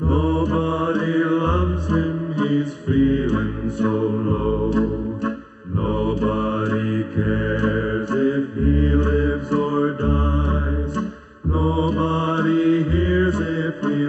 Nobody loves him, he's feeling so low. Nobody cares if he lives or dies. Nobody hears if he